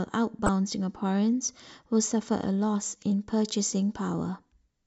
outbound Singaporeans will suffer a loss in purchasing power